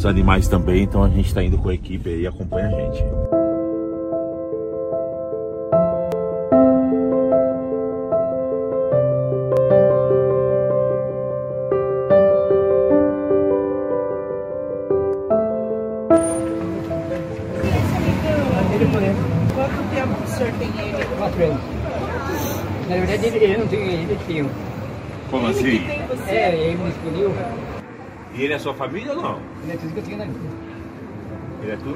animais também. Então a gente está indo com a equipe aí, acompanha a gente. ele por ele. É, quanto tempo o senhor tem ele? Quatro anos. Na verdade, ele, ele não tem ele, ele tem um. Como ele assim? Tem você? É, ele me escolheu. E ele é sua família ou não? Ele é tudo que eu tenho na vida. Ele é tudo que